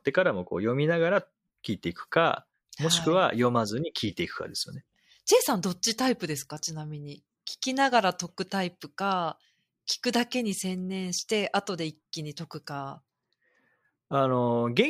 てからもこう読みながら聞いていくか、もしくは読まずに聞いていくかですよね。はい、さんどっちタイプですかちなみに。聞きながら解くタイプか、聞くだけに専念して、後で一気に解くか。あの、元